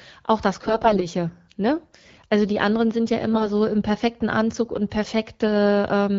Auch das Körperliche, ne? Also die anderen sind ja immer so im perfekten Anzug und perfekte ähm,